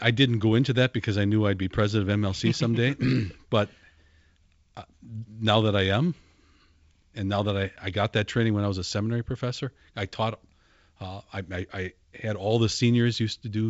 I didn't go into that because I knew I'd be president of MLC someday, but uh, now that I am, and now that I, I got that training when I was a seminary professor, I taught, uh, I, I, I had all the seniors used to do